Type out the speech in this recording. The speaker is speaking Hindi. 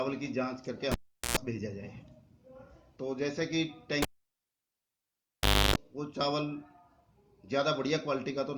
चावल की जांच करके पास भेजा जाए तो जैसे कि टैंकी वो चावल ज़्यादा बढ़िया क्वालिटी का तो